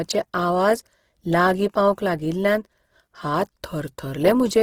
आवाज लागीं पावंक लागिल्ल्यान हात थरथरले म्हजे.